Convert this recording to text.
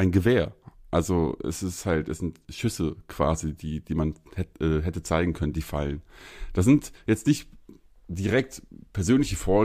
ein Gewehr. Also es ist halt, es sind Schüsse quasi, die, die man hätte, äh, hätte zeigen können, die fallen. Das sind jetzt nicht direkt persönliche Vorlieben